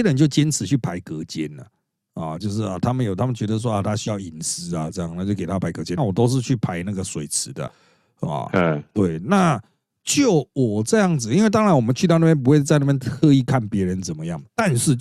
人就坚持去排隔间了，啊，就是啊，他们有，他们觉得说啊，他需要隐私啊，这样那就给他排隔间。我都是去排那个水池的，啊，嗯，对，那就我这样子，因为当然我们去到那边不会在那边特意看别人怎么样，但是